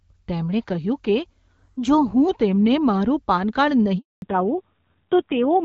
તેમણે કહ્યું કે જો હું તેમને મારું પાન કાર્ડ નહીં બતાવું તો તેઓ